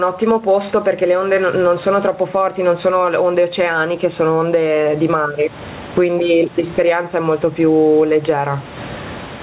ottimo posto perché le onde non non sono troppo forti, non sono le onde oceaniche, sono onde di mare, quindi l'esperienza è molto più leggera.